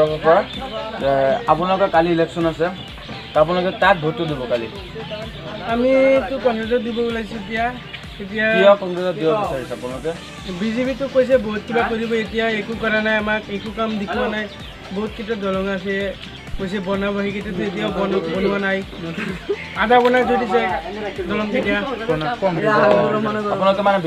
তৰফৰ পৰা আপোনালোকৰ কালি ইলেকশ্যন আছে আপোনালোকে তাত ভোটটো দিব কালি আমিতো কংগ্ৰেছত দিব ওলাইছোঁ এতিয়া এতিয়া কংগ্ৰেছত দিব বিচাৰিছে আপোনালোকে বিজেপিটো কৈছে বহুত কিবা কৰিব এতিয়া একো কৰা নাই আমাক একো কাম দেখুওৱা নাই বহুত কেইটা দলং আছে কৈছে বনাব সেইকেইটাতো এতিয়া বনোৱা বনোৱা নাই আদা বনাই থৈ দিছে আপোনালোকে মানে